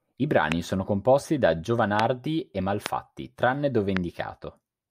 I brani sono composti da Giovanardi e Malfatti tranne dove indicato